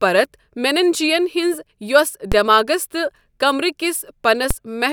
پَرت مینَنجیَن ہٕنٛز یۄص دؠماغَس تہٕ کَمرٕکِس پَنَس